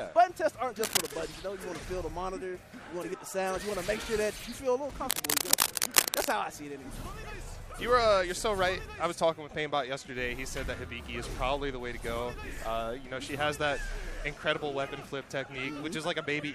Button tests aren't just for the buttons. You know, you want to feel the monitor. You want to get the sounds. You want to make sure that you feel a little comfortable when you get up there. That's how I see it anyway. You were, uh, you're so right. I was talking with Painbot yesterday. He said that Hibiki is probably the way to go. Uh, you know, she has that incredible weapon flip technique, which is like a baby